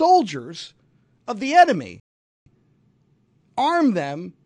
soldiers of the enemy, arm them